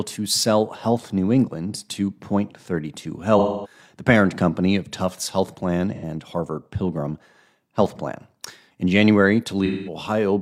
to sell Health New England to Point32 Health the parent company of Tufts Health Plan and Harvard Pilgrim Health Plan. In January, Toledo, Ohio